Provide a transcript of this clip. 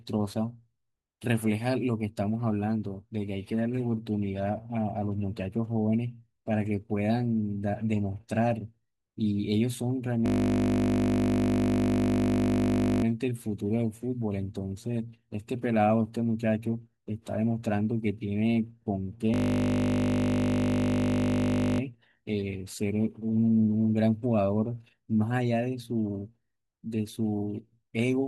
Inestrosa refleja lo que estamos hablando, de que hay que darle oportunidad a, a los muchachos jóvenes para que puedan da- demostrar. Y ellos son realmente el futuro del fútbol. Entonces, este pelado, este muchacho, está demostrando que tiene con qué eh, ser un, un gran jugador, más allá de su, de su ego,